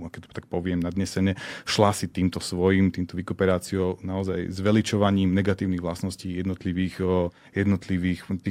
keď to tak poviem nadnesene, šla si týmto svojim, týmto vykuperáciou, naozaj zveličovaním negatívnych vlastností jednotlivých, e, jednotlivých